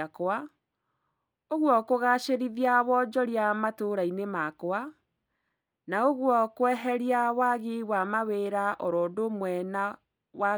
gĩakwa ũgwo kũgacĩrithia wonjoria matũũra-inĩ makwa, na ũguo kweheria wagi wa mawĩra oro ũndũmwe na